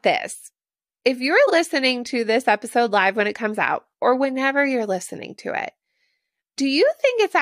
this. If you're listening to this episode live when it comes out, or whenever you're listening to it, do you think it's